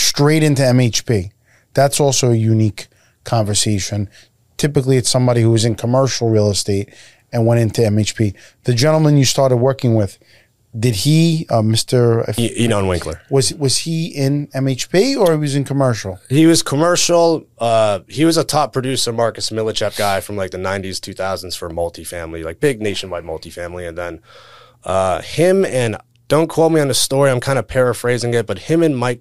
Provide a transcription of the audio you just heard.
straight into MHP, that's also a unique conversation. Typically, it's somebody who was in commercial real estate and went into MHP. The gentleman you started working with, did he, uh, Mr. E- Enon Winkler, was was he in MHP or he was in commercial? He was commercial. Uh, he was a top producer, Marcus Millichap guy from like the '90s, 2000s for multifamily, like big nationwide multifamily. And then uh, him and don't quote me on the story. I'm kind of paraphrasing it, but him and Mike